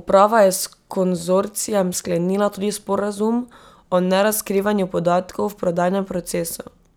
Uprava je s konzorcijem sklenila tudi sporazum o nerazkrivanju podatkov v prodajnem procesu.